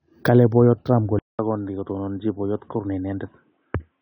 kale poyoot Trump kole kagonkee kotononsie poyoot Comey inendet